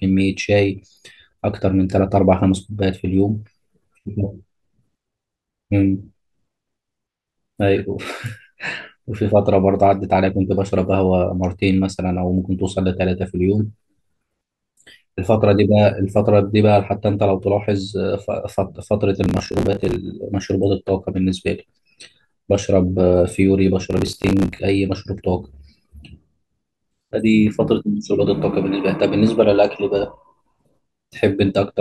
كميه شاي اكتر من 3 4 5 كوبايات في اليوم مم. ايوه وفي فترة برضه عدت عليا كنت بشرب قهوة مرتين مثلا أو ممكن توصل لثلاثة في اليوم الفترة دي بقى الفترة دي بقى حتى أنت لو تلاحظ آه، ف- فت- فترة المشروبات ال- مشروبات الطاقة بالنسبة لي بشرب آه، فيوري بشرب ستينج أي مشروب طاقة فدي فترة مشروبات الطاقة بالنسبة لي طب بالنسبة للأكل بقى تحب أنت أكتر